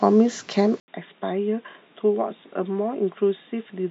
reformist camp aspire towards a more inclusive leadership